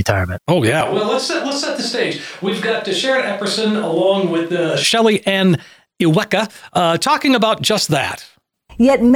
retirement. Oh yeah. Well, let's set, let's set the stage. We've got uh, Sharon Epperson along with uh, Shelly and Iweka uh, talking about just that. Yet